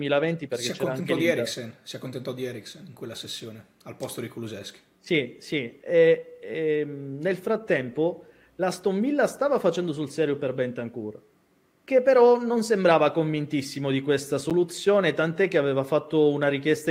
2020 perché si accontentò, di Eriksen, si accontentò di Eriksen in quella sessione al posto di Kuluseschi. Sì, sì. E, e, ehm, nel frattempo la Villa stava facendo sul serio per Bentancur, che però non sembrava convintissimo di questa soluzione, tant'è che aveva fatto una richiesta